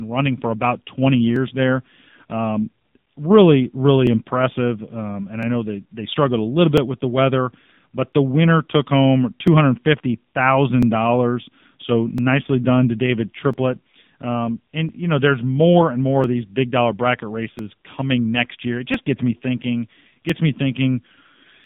running for about 20 years there. Um, really, really impressive. Um, and I know they, they struggled a little bit with the weather but the winner took home $250,000. So nicely done to David Triplett. Um, and, you know, there's more and more of these big dollar bracket races coming next year. It just gets me thinking, gets me thinking.